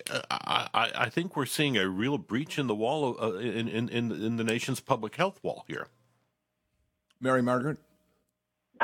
I, I, think we're seeing a real breach in the wall of, uh, in, in in the nation's public health wall here. Mary Margaret?